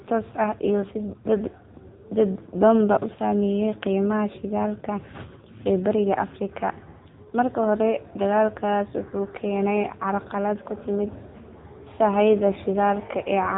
toos ah iyo si dadbanba u saameeyay qiimaha shidaalka ee Bariga Afrika. Marka hore dagaalkaas wuxuu keenay carqalad ku timid sahayda shidaalka ee